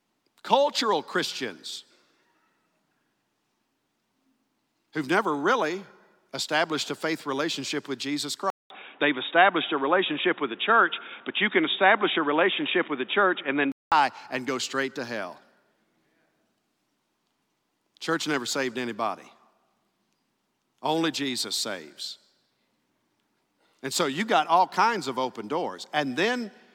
cultural Christians who've never really established a faith relationship with Jesus Christ. They've established a relationship with the church, but you can establish a relationship with the church and then die and go straight to hell. Church never saved anybody. Only Jesus saves. And so you got all kinds of open doors. And then